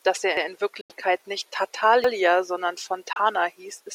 dass er in Wirklichkeit nicht Tartaglia, sondern Fontana hieß, ist